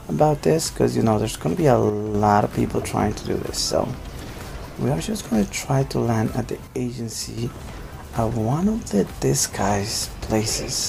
about this because you know there's going to be a lot of people trying to do this. So we are just going to try to land at the agency at one of the disguise guy's places.